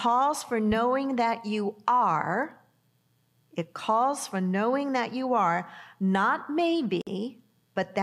calls for knowing that you are. It calls for knowing that you are, not maybe, but